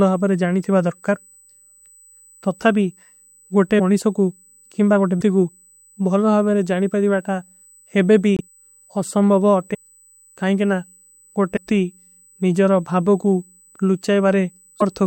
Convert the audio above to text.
ହାବାରେ ଜାନିଯା ଦର୍କର ତତ୍ଥା ଭୀ ଗୋତେ ପନୀଶୋଂ କୋ ଗୋତେ। କୋ ବହଲା ହାବାରେ ଜାନିଯା ପଢିଵା ତା ଏବେ ଭୀ ଅସମଭଵା ଅଥେ। ଖାଇଂଗେନା ଗୋତେ ବ୍ଯୋକ୍ତି ମିଝର ଭାଵୋଂ କୋ ଲୁଚ୍ଚାଏବାରେ ସମର୍ଥ